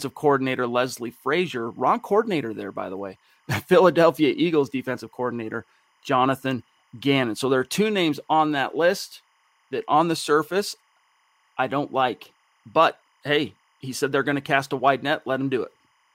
coordinator Leslie Frazier, wrong coordinator there, by the way, Philadelphia Eagles defensive coordinator Jonathan Gannon. So there are two names on that list that on the surface I don't like. But hey, he said they're going to cast a wide net. Let him do it